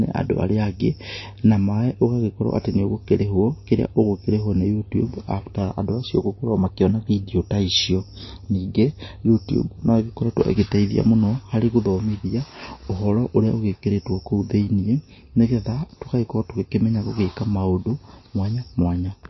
nĩ andũ arĩa angĩ, ũgagĩkorwo atĩ ũngĩkũreho kĩrĩa ungikũreho nĩ Youtube, after andũ acio gũkorwo makĩona vedio ta icio ningĩ Youtube no ikoretwo ĩngĩteithia mũno harĩ gũthomithia ũhoro urĩa ugĩkĩrĩtwo kũu thĩinĩ nĩgetha tũgagĩkorwo tũkĩmenya gũgĩkaga maũndũ mwanya mwanya.